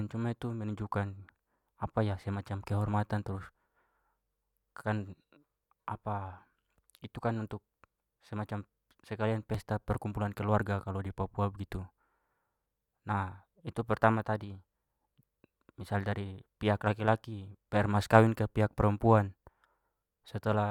cuma itu menunjukkan semacam kehormatan itu kan untuk semacam- sekalian pesta perkumpulan keluarga. Kalau di papua begitu. Nah, itu pertama tadi misal dari pihak laki-laki bayar mas kawin ke pihak perempuan. Setelah